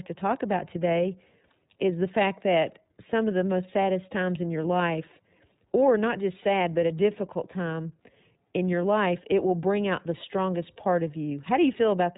to talk about today is the fact that some of the most saddest times in your life or not just sad, but a difficult time in your life, it will bring out the strongest part of you. How do you feel about